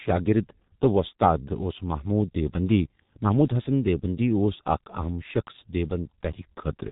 شاگرد تہ وستاد اوس محمود دیوبندی محمود حسن دیوبندی اوس اَکھ اہم شخص دیوبند تحریک خاطرہ۔